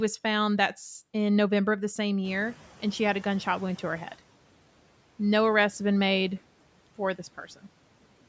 was found that's in November of the same year and she had a gunshot wound to her head. No arrests have been made for this person.